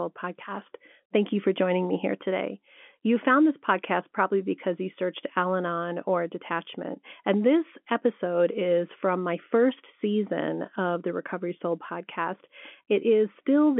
podcast. Thank you for joining me here today. You found this podcast probably because you searched Al Anon or detachment. And this episode is from my first season of the Recovery Soul podcast. It is still